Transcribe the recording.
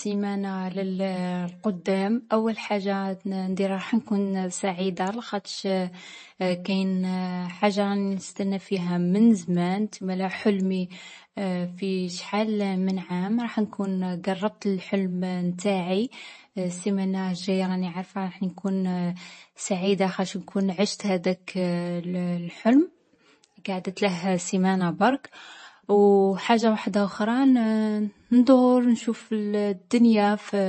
سيمانة للقدام، أول حاجة نديرها رح نكون سعيدة لخدش كاين حاجة نستنى فيها من زمان. تسما حلمي في شحال من عام رح نكون قربت للحلم نتاعي، سيمانة الجاية راني عارفا رح نكون سعيدة خدش نكون عشت هاداك الحلم. قعدت له سيمانة برك، وحاجة وحدوخرى ن-ندور نشوف الدنيا